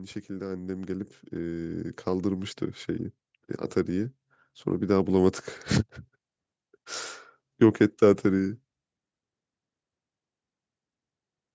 şekilde annem gelip e, kaldırmıştı şeyi, e, Atari'yi. Sonra bir daha bulamadık. Yok etti Atari'yi.